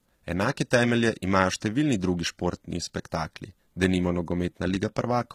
Enake temelje imajo številni drugi športni spektakli, denimo nogometna liga prvakov.